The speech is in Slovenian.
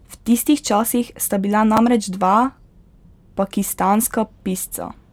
V tistih časih sta bila namreč dva pakistanska pisca.